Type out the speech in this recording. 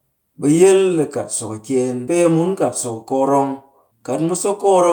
Ɓe yil ɗi kat so kɨkyeen, pee mun kat so kokorong. Kat mu so kokorong,